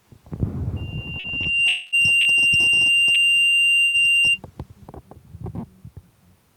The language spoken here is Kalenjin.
Kaimutik alaak koparuu kolee kinyoruunee chi agoi chii eng piik chetupchoo.